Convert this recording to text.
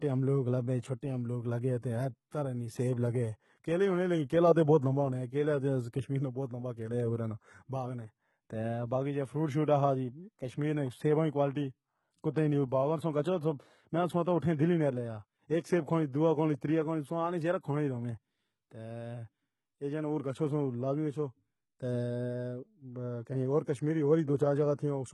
ہم لوگ لگے چھوٹے ہم لوگ لگے ہیں تیرے نئیں سیف لگے۔ کیلے دے لئی پر کیلا تاں بہت لمبا ہون دے علاوہ کشمیر وچ بہت لمبا کیلے باغ نے تو باقی پھل ہے۔ کشمیر وچ سیب کیفیت کٹے نئیں باغان۔ سو کج ہو سب مِل سو تو اٹھے دل نیرالا اک سیب کو دوا کو ترِیح کو نئیں۔ سو آنی صحرا خون ہی رحمے ہن۔ سو ایہ جان تے کجھ سو لگو کجھ تو کہیں تے۔ کشمیری تے۔ دو چار تھاں سی اوس